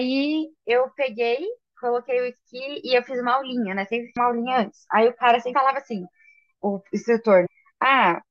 Aí eu peguei, coloquei o esqui e eu fiz uma aulinha, né? Sempre uma aulinha antes. Aí o cara sempre falava assim: o instrutor, Ah,